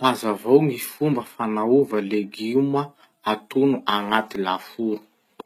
Hazavao gny fomba fanaova legioma atono agnaty laforo.